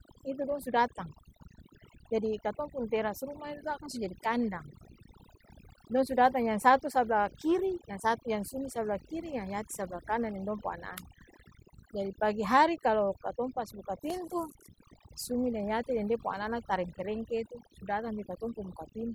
itu dong su datang, jadi katong pung teras ruma itu to akang su jadi kandang, dong su datang yang satu sabla kiri, yang sat yang sumi sabla kiri, yang yati sabla kanan deng dong pung ana-ana, jadi pagi hari kalo katong pas buka pintu, sumi deng yati deng dia pung ana-ana tarengke-rengke tu su datang di katong pung muka pintu